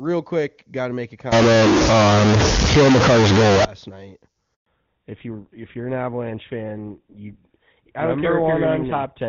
real quick, got to make a comment on Cale Makar's goal last night. If you if you're an Avalanche fan, you I don't Number care if you're on top